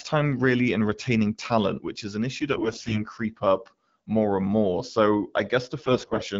time really in retaining talent, which is an issue that we're seeing creep up more and more. So, I guess the first question